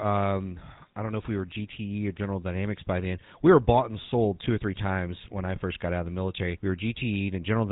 um, I don't know if we were GTE or General Dynamics by then. We were bought and sold two or three times when I first got out of the military. We were GTE, then General